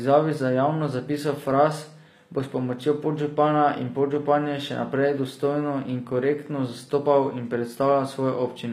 izjavi za javnost zapisal Fras, bo s pomočjo podžupana in podžupanje še naprej dostojno in korektno zastopal in predstavljal svojo občino.